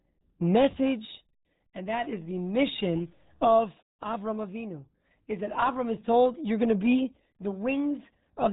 message and that is the mission of Avram Avinu is that Avram is told you're going to be the wings of